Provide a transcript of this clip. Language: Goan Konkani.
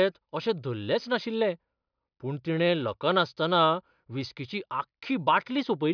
अशें धल्लेंच नाशिल्लें, पूण तिणे लकनासतना व्हिस्कीची आख्खी बाटली सोंपयली